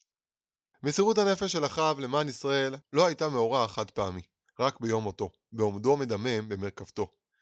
מסירות הנפש של אחאב למען ישראל לא הייתה מאורע חד פעמי, רק ביום מותו, בעומדו מדמם במרכבתו.